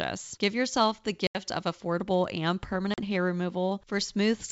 purchase. Give yourself the gift of affordable and permanent hair removal for smooth